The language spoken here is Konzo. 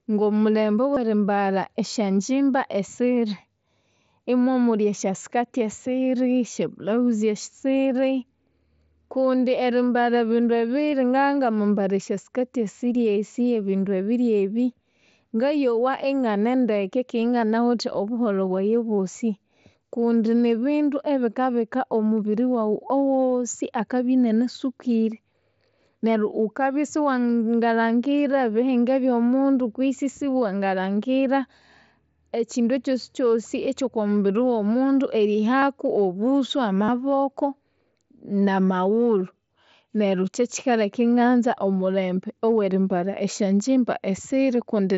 Ngomulembe owerimbalha esyanjimba esiri; omomuli esyasikati esiri, esyabulaghuzi esiri, kundi erimbalha ebindu ebiri, ngabya ngamambalha esyasikati esiri esi, ebindu ebiri ebi, ngayowa inganendeke keghe inganawithe obuholho bwayi obwosi kundi nibindu ebikabika omubiri waghu owooosi akabya inianaswikire. Neryo ghukabya isiwangalhangira ebihinga ebyomundu kwisi isiwangalhangira ekyindu kyosikyosi ekyokwamubiri owomundu erihaku obusu, amaboko, namaghulhu. Neryo kyekikaleka inganza omulembe owerimbalha esyanjimba esiri kundi